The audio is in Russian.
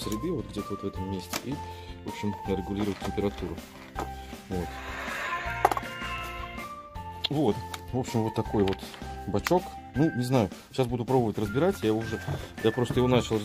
среды, вот где-то вот в этом месте. И, в общем, регулирует температуру. Вот. Вот, в общем, вот такой вот бачок ну, не знаю, сейчас буду пробовать разбирать, я уже, я просто его начал